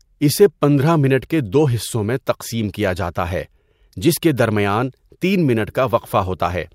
اسے پندرہ منٹ کے دو حصوں میں تقسیم کیا جاتا ہے، جس کے درمیان تین منٹ کا وقفہ ہوتا ہے۔